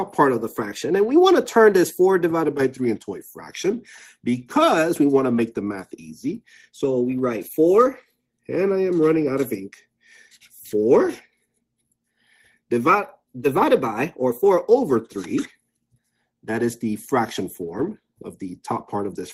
part of the fraction and we want to turn this 4 divided by 3 into a fraction because we want to make the math easy. So we write 4 and I am running out of ink. 4 divide, divided by or 4 over 3 that is the fraction form of the top part of this